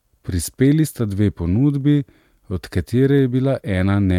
Prispeli sta dve ponudbi, od katere je bila ena